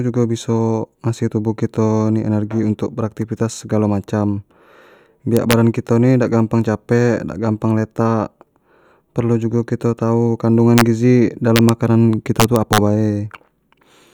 jugo biso ngasih tubuh kito ni energi untuk beraktivitas segalo macam, biak badan kito ni dak gampang capek, dak gampang letak, perlu jugo kito tau kandungan gizi dalam makanan kito tu apo bae